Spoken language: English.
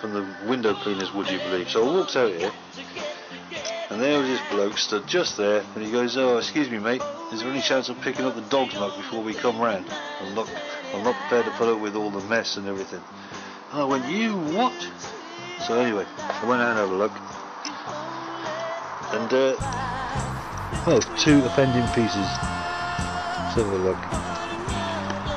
from the window cleaners, would you believe? So I walked out here, and there was this bloke stood just there, and he goes, "Oh, excuse me, mate. Is there any chance of picking up the dog's muck before we come round? I'm not, I'm not prepared to put up with all the mess and everything." And I went, "You what?" So anyway, I went out and had a look, and uh, Oh, two offending pieces. Let's have a look.